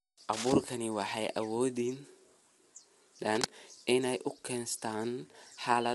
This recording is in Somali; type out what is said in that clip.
Abuurkani waxay awoodaan inay u adkeystaan ??xaaladaha